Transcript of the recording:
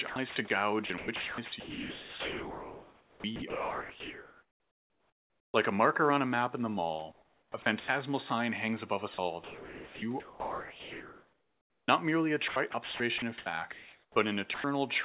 eyes to gouge and which eyes to use to see the world, we are here. Like a marker on a map in the mall, a phantasmal sign hangs above us all that reads, You are here. Not merely a trite observation of fact, but an eternal